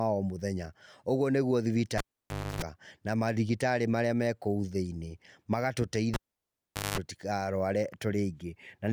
o mũthenya. Ũguo nĩguo thibitarĩ ĩkaga, na mandagĩtarĩ marĩa makĩrĩ kũu thĩiniĩ magatũteithĩrĩria tũtikarware tũrĩ andũ aingĩ na